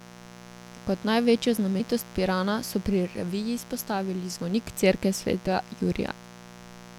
Kot največjo znamenitost Pirana so pri reviji izpostavili zvonik cerkve svetega Jurija.